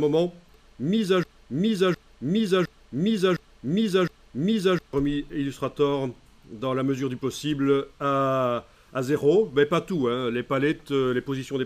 moment « Mise à remis Illustrator, dans la mesure du possible, à à zéro, mais pas tout. Hein. Les palettes, euh, les positions des